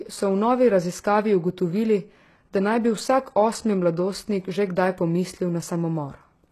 so v novi raziskavi ugotovili, da naj bi vsak osmi mladostnik že kdaj pomislil na samomor.